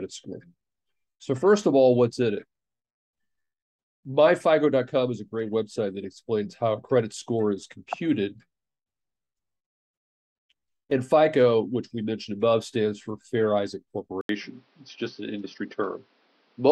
score. So first of all, what's in it? MyFICO.com is a great website that explains how a credit score is computed. And FICO, which we mentioned above, stands for Fair Isaac Corporation. It's just an industry term.